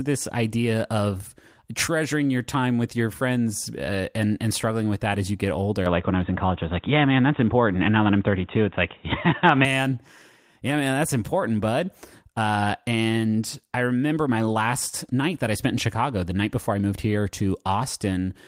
this idea of treasuring your time with your friends uh, and and struggling with that as you get older like when i was in college i was like yeah man that's important and now that i'm 32 it's like yeah man yeah man that's important bud uh, and I remember my last night that I spent in Chicago, the night before I moved here to Austin,